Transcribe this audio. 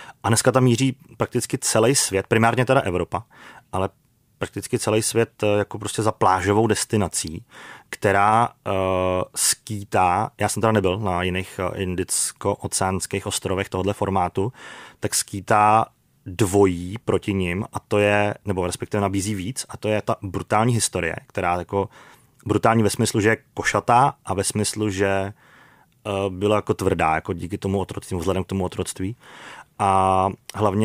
a dneska tam míří prakticky celý svět, primárně teda Evropa, ale prakticky celý svět eh, jako prostě za plážovou destinací, která uh, skýtá, já jsem teda nebyl na jiných indicko-oceánských ostrovech tohle formátu, tak skýtá dvojí proti ním a to je, nebo respektive nabízí víc, a to je ta brutální historie, která jako brutální ve smyslu, že je košatá a ve smyslu, že Eh, byla jako tvrdá, jako díky tomu otroctví, vzhledem k tomu otroctví. A hlavně